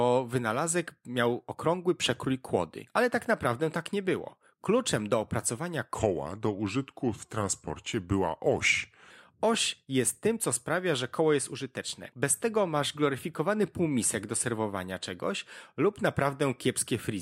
to wynalazek miał okrągły przekrój kłody, ale tak naprawdę tak nie było. Kluczem do opracowania koła do użytku w transporcie była oś. Oś jest tym, co sprawia, że koło jest użyteczne. Bez tego masz gloryfikowany półmisek do serwowania czegoś lub naprawdę kiepskie frisbee.